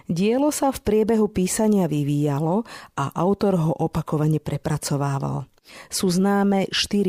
Dielo sa v priebehu písania vyvíjalo a autor ho opakovane prepracovával. Sú známe štyri